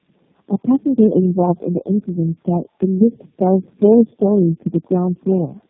a passenger involved in the incident said the lift fell four storeys to the ground floor